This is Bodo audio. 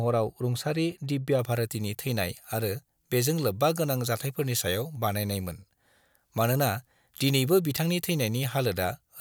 महराव रुंसारि दिव्या भारतीनि थैनाय आरो बेजों लोब्बा गोनां जाथायफोरनि सायाव बानायनायमोन, मानोना दिनैबो बिथांनि थैनायनि हालोदआ